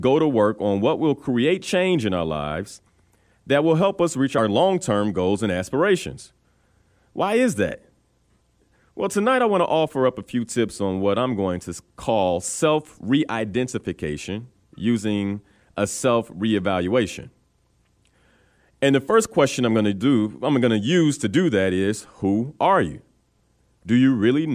go to work on what will create change in our lives that will help us reach our long term goals and aspirations. Why is that? Well, tonight I want to offer up a few tips on what I'm going to call self re identification using a self reevaluation. And the first question I'm going to do, I'm going to use to do that is who are you? Do you really